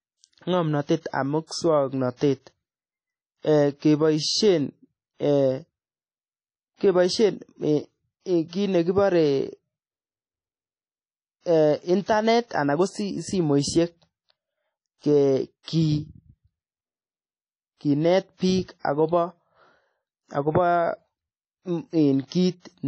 ng'omnatet ab muswaknatet keboisien kit nekibore internet anan ko simoishek kinet biik agobo kit